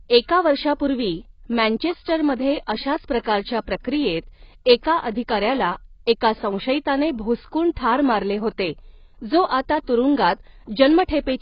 एका वर्षापूर्वी मँचेस्टरमध्ये अशाच प्रकारच्या प्रक्रियेत एका अधिकाऱ्याला एका संशयिताने भोसकून ठार मारले होते, जो आता तुरुंगात जन्मठेपेची